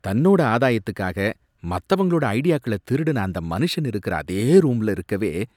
தன்னோட ஆதாயத்துக்காக மத்தவங்களோட ஐடியாக்கள திருடன அந்த மனுஷன் இருக்கிற அதே ரூம்ல இருக்கவே